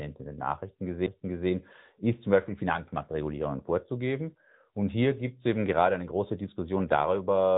in den Nachrichten gesehen, ist zum Beispiel Finanzmarktregulierungen vorzugeben. Und hier gibt es eben gerade eine große Diskussion darüber,